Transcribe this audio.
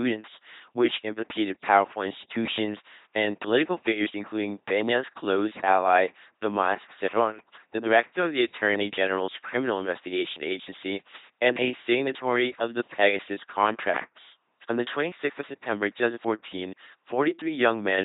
students, which implicated powerful institutions and political figures, including Peña's close ally, Tomas Zerón, the director of the Attorney General's Criminal Investigation Agency and a signatory of the Pegasus contracts. On the 26th of September 2014, 43 young men